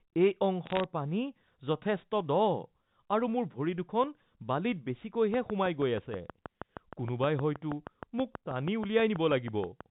এই অংশৰ পানী যথেষ্ট দ আৰু মোৰ ভৰি দুখন বালিত বেচিকৈহে সোমাই গৈ আছে। কোনোবাই হয়তো মোক টানি উলিয়াই নিব লাগিব।